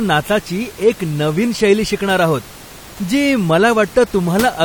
नाचाची एक नवीन शैली शिकणार आहोत, जी मला वाटतं तुम्हाला